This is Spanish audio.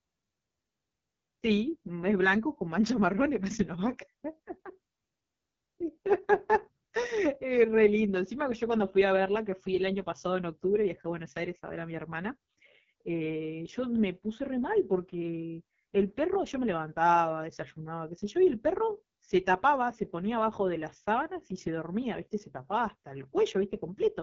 Sí, es blanco con manchas marrones, parece una vaca. Eh, re lindo. Encima que yo cuando fui a verla, que fui el año pasado en octubre, viajé a Buenos Aires a ver a mi hermana, eh, yo me puse re mal porque el perro, yo me levantaba, desayunaba, qué sé yo, y el perro se tapaba, se ponía abajo de las sábanas y se dormía, ¿viste? Se tapaba hasta el cuello, ¿viste? Completo.